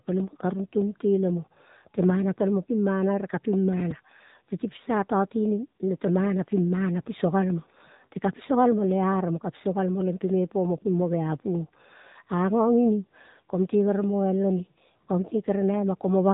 peleng munge ka runtong itele mo. Temana pelmo pi mana ere kapimana teti piso a tatininig lete mana pimana piso galmo. Te ka piso galmo le are mo ka piso galmo lempene pomo pimo geapuong. Anga ngining ko mute gerel moial one ko mute kere naima komo